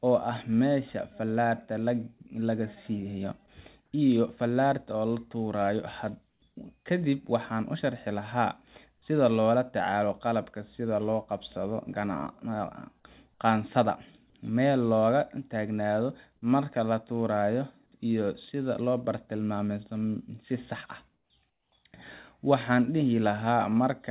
oo aah mesha falarta laga siiyoh iyo falarta oo la tuurayo kadib waxa u sharxi lahaaa setha lolatacaloh qalabka setha lo qansada qansada meel loga tagnathaoh marka latuuroh iyo setha lo bartimameysathoh sibsax aah, waxan dehi lahay markat